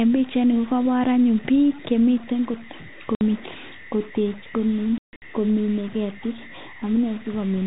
eng pichait inii koo kebar piik chemitei komineee ketik